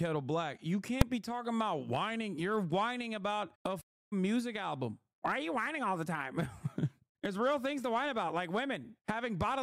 kettle black. You can't be talking about whining. You're whining about a music album. Why are you whining all the time? There's real things to whine about, like women having bodily